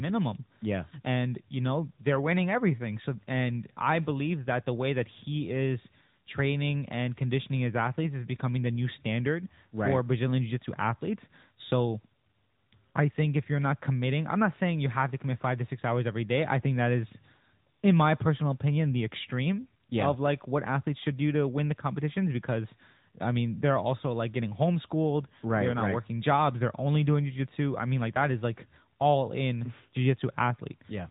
minimum. Yeah. And you know they're winning everything. So, and I believe that the way that he is training and conditioning as athletes is becoming the new standard right. for Brazilian Jiu Jitsu athletes. So I think if you're not committing, I'm not saying you have to commit five to six hours every day. I think that is, in my personal opinion, the extreme yeah. of like what athletes should do to win the competitions because. I mean, they're also like getting homeschooled. Right. They're not right. working jobs. They're only doing Jiu-Jitsu. I mean, like that is like all in jiu-jitsu athlete. Yeah.